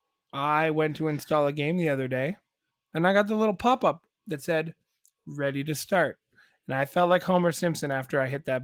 I went to install a game the other day and I got the little pop up that said, ready to start. And I felt like Homer Simpson after I hit that